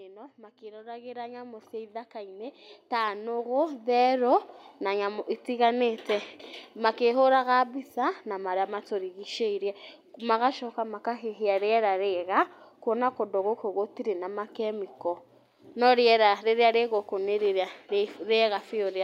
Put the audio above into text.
ĩno makĩroragĩra thamũ cia ithakainĩ ta nũgũ, therũ na nyamũ itiganĩte makĩhũraga mbica na marĩa matũrigicĩirie magacoka makahihia rĩera rĩega kuona kũndũ gũkũ gũtirĩ na makemiko no rĩera rĩrĩa rĩgũkũ nĩ rĩrĩa rĩa rĩega biũ